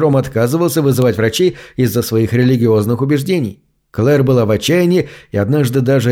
Джером отказывался вызывать врачей из-за своих религиозных убеждений. Клэр была в отчаянии и однажды даже